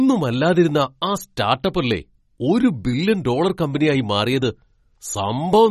ഒന്നും അല്ലാതിരുന്ന ആ സ്റ്റാട്ടപ്പ് അല്ലേ ഒരു ബില്യൺ ഡോളർ കമ്പനിയായി മാറിയത്, സംഭവം